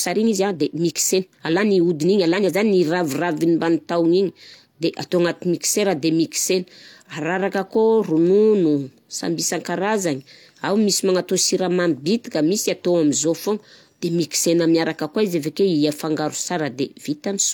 sara igny izy an de mixegna, alagna i hodiny igny, alagna zany i raviraviny mbany tahony igny de atao agnaty mixeur de mixena, araraka akao ronono sambisan-karazagny, ao misy magnatosy siramamy bitika, misy atao am'zao foana de mixena miaraka akào izy avkeo i afangaro sara de vita ny